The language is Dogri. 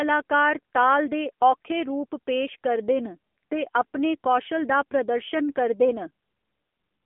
तालकलाकार ताल दे औखे रूप पेश करदे न ते अपने कौशल दा प्रदर्शन करदे न।